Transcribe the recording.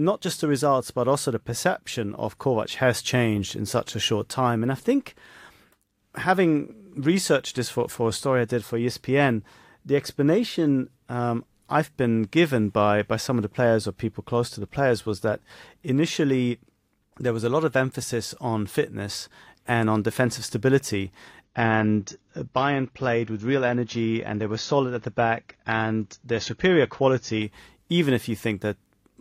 not just the results but also the perception of Kovac has changed in such a short time. And I think having researched this for, for a story I did for ESPN, the explanation um, I've been given by by some of the players or people close to the players was that initially there was a lot of emphasis on fitness and on defensive stability and uh, Bayern played with real energy and they were solid at the back and their superior quality even if you think that